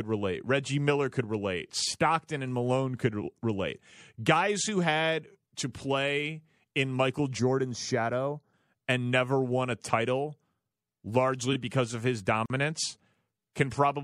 relate. Reggie Miller could relate. Stockton and Malone could relate. Guys who had to play in Michael Jordan's shadow and never won a title, largely because of his dominance, can probably